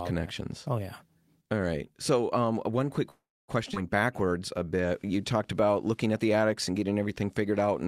connections. That. Oh, yeah. All right. So, um, one quick question going backwards a bit. You talked about looking at the attics and getting everything figured out,